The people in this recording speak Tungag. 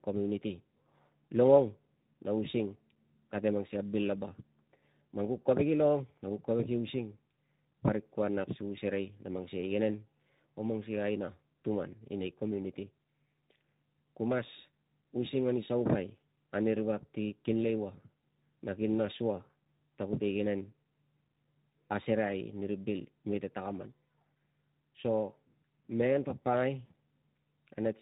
komuniti. Longong na using kate mang sikei a bil laba, man ku kovek i longong na ku kovek i using parik kua nap si ku serei a mang sikei a igenen o mang sikei a aina tuman i nei komuniti. Ku mas using ani saupai ani ri vap ki kinlei ua na ki nas ua ta kute igenen asereai ni ri bil mete takaman so mengen papakangai ane